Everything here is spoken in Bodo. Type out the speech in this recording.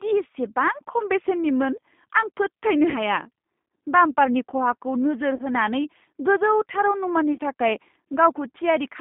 दि इसिबां खम बेसेननिमोन, आं फोथायनो हाया! बाम्पारनि खहाखौ नोजोर होनानै गोजौथार अनुमाननि थाखाय गावखौ थियारि